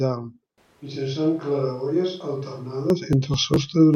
mitjançant claraboies alternades entre el sostre